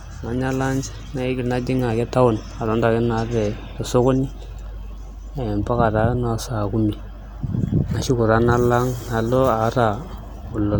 nanya [cslunch najing ake taon agira ake amanaa tosokoni etaa noo saa kumi nashuko taa alo ang' nalo aata olola